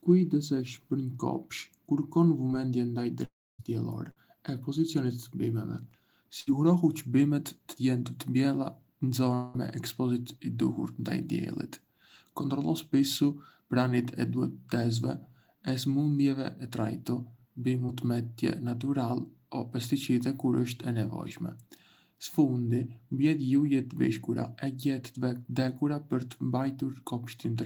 kujdesesh për një kopsh kërkon vëmendje ndaj diellore e pozicionit të bimëve. Sigurohu që bimët të jendë të mbjella ndë zona me ekspozitë të duhur ndaj diellit. Kontrollo shpissu pranindë e dëmtuesve e sëmundjeve e trajto bimët me mjete natyrale o pesticide kur është e nevojshme. Së fundi, mbledh lule të vyshkura e gjethe të vdekura për të mbajtur kopshtin të